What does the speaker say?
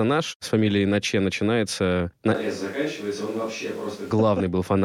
персонаж с фамилией на Че начинается, на С заканчивается. Он вообще просто главный был фанат